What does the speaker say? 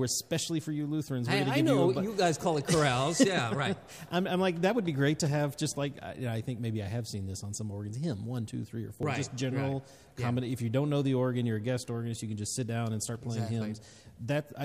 we're especially for you Lutherans. We're I, I know you, you, guys call it chorales. yeah, right. I'm, I'm, like that would be great to have. Just like I, I, think maybe I have seen this on some organs. Hymn one, two, three, or four. Right, just general right. Yeah. If you don't know the organ, you're a guest organist. You can just sit down and start playing exactly. hymns. That